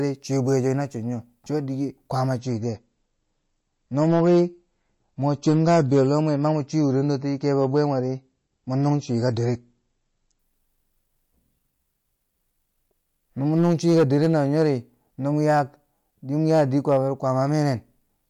cwii bwechuwo na cho nyo, cho dike kwaama cwitiye. No moki mwa cwim ka bibeiyo loh mwe, ma mo cwii wureno kebo bibwe mwe ri, mon nung cwiika dorek. No mo nung cwiika dorek na wo nyori, no mo yaa no mo yaa dii kwaama, kwaama an mee nen,